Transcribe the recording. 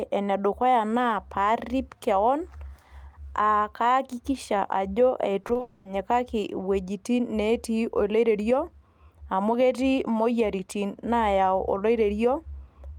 ene dukuya naa parrip kewan, kayakikisha ajo eitu anyikaki ewuejitin natii oloirerio, amu ketii emoyiaritin naayau oloirerio